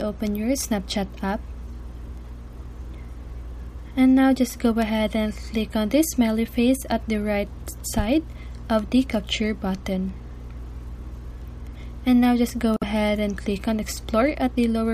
open your Snapchat app. And now just go ahead and click on this smiley face at the right side of the capture button. And now just go ahead and click on explore at the lower